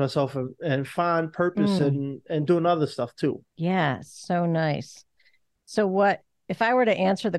myself and, and find purpose mm. and and doing other stuff too yeah so nice so what if i were to answer the